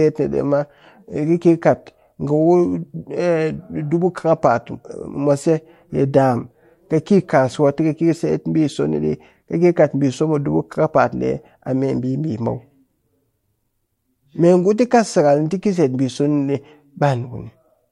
set ni ɗima ɓe ka ki kɨ kat nga ku dubu kakapa'at mwase yi ɗaam ka ki kasuwa ti kɨ ki set ɓiso nima kɨki kɨ kat ɓiso mɨ dubu kakapa'at ɗe ni a me ɓi muw me ngu tɨ kat sakal tɨ set so bani kuni